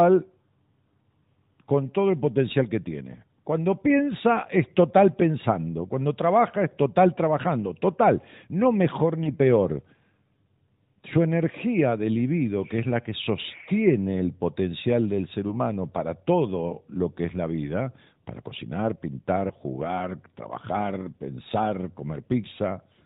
con todo el potencial que tiene. Cuando piensa es total pensando, cuando trabaja es total trabajando, total, no mejor ni peor. Su energía de libido, que es la que sostiene el potencial del ser humano para todo lo que es la vida, para cocinar, pintar, jugar, trabajar, pensar, comer pizza,